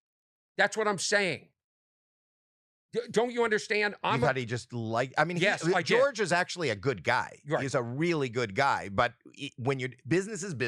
That's what I'm saying. Don't you understand? i thought he just like. I mean, yes, he, I George did. is actually a good guy. Right. He's a really good guy. But when your business is